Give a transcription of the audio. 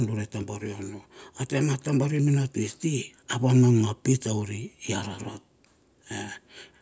nunure tabari ono a taem a tabari mena twisti a vangangapi taur iarat.